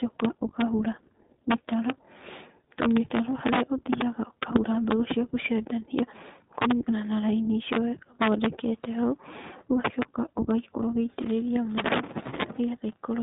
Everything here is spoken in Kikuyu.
Ũgacoka ũkahura mĩtaro, tũmĩtaro harĩa ũthiaga ũkahura mbegu ciaku cia ndania, kũringana na raini icio ũthondekete hau, ũgacoka ũgakorwo ũgĩitĩrĩria maĩ, nĩ getha ikorwo